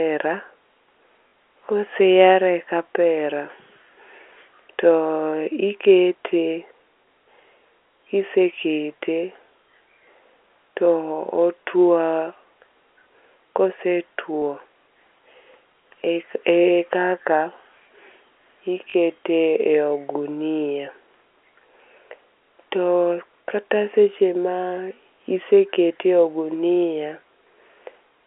Koseyare e kapera to ikete. Kisekete to otuo. Kose tuo ekaka ikete e ogunia. To kata seche ma isekete e ogunia